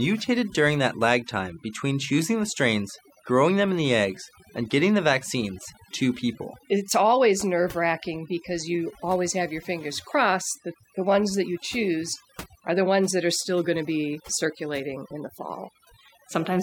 mutated during that lag time between choosing the strains, growing them in the eggs, and getting the vaccines to people. It's always nerve wracking because you always have your fingers crossed that the ones that you choose are the ones that are still going to be circulating in the fall. Sometimes